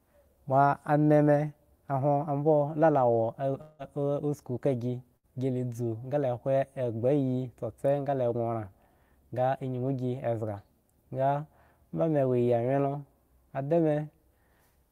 mo nime aho ambo asko gi zshi ga agbe iyi ga gi gho oran ahma wo dolawyen la anda mi